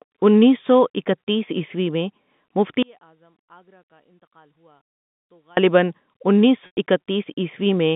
انیس سو اکتیس عیسوی میں مفتی اعظم آگرہ کاانتقال ہوا تو غالباً انیس سو اکتیس عیسوی میں